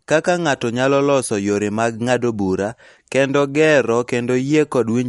Kaka ng�ato nyalo loso yore mag ng�ado bura, kendo gero kendo yie kod